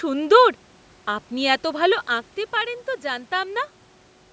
সুন্দর! আপনি এত ভাল আঁকতে পারেন তো জানতাম না!